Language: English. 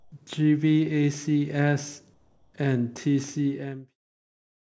G V A C S and T C M P B